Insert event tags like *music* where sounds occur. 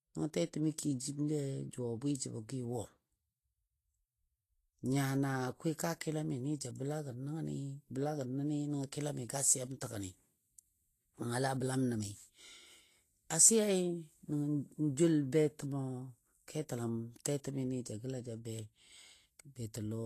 Nəngɔ tɛtɛmi kiyo jimle jʊwa bwɨ jəbɔ gəi wo nya na akwai kaa kilami ni ja bəla gən nəngəni nəni nəngɔ kəlamigɔ a siyam təgəni nəngɔ la bəlam nən nəməi. A siyai *hesitation* n joul betəmo ketəlam tɛtɛmi ni ja gəla ja be, betɔlɔ